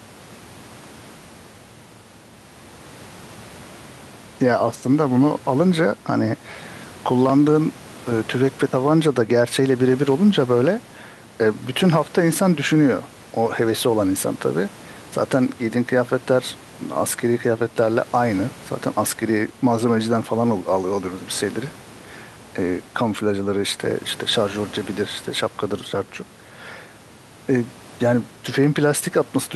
Ya aslında bunu alınca hani kullandığın e, tüfek ve tabanca da gerçeğiyle birebir olunca böyle E, bütün hafta insan düşünüyor. O hevesi olan insan tabii. Zaten giydiğin kıyafetler askeri kıyafetlerle aynı. Zaten askeri malzemeciden falan al- alıyor oluyoruz bir şeyleri. E, kamuflajları işte işte şarjör cebidir, işte şapkadır, şarjör. E, yani tüfeğin plastik atması